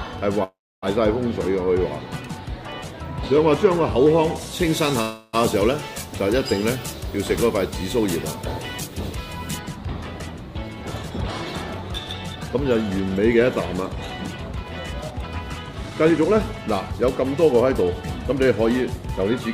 係壞曬風水嘅，可以話。想話將個口腔清新下嘅時候咧，就一定咧要食嗰塊紫蘇葉啦。咁就完美嘅一啖啦。繼續咧，嗱有咁多個喺度，咁你可以由你自